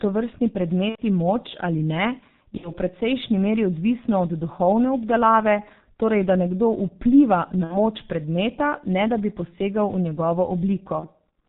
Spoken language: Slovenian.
tovrstni predmeti moč ali ne, precejšnji meri odvisno od duhovne obdelave, torej da nekdo vpliva moč predmeta, ne da bi posegal v njegovo obliko.